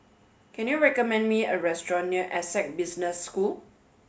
can you recommend me a restaurant near Essec Business School